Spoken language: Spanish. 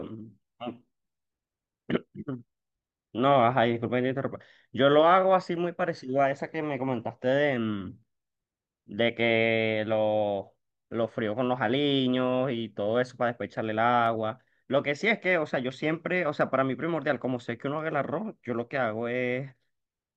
No, ajá, disculpa que te interrumpa. Yo lo hago así muy parecido a esa que me comentaste de, mm, de que lo, lo frío con los aliños y todo eso para después echarle el agua. Lo que sí es que, o sea, yo siempre, o sea, para mí primordial, como sé que uno haga el arroz, yo lo que hago es,